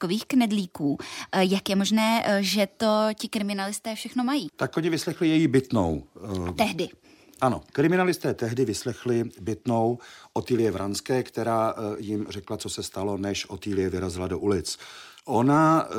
knedlíků. Eh, jak je možné, že to ti kriminalisté všechno mají? Tak oni vyslechli její bytnou. Tehdy. Ano, kriminalisté tehdy vyslechli bytnou Otilie Vranské, která jim řekla, co se stalo, než Otilie vyrazila do ulic. Ona